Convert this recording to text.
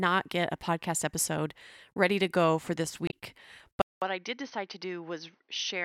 not get a podcast episode ready to go for this week. But what I did decide to do was share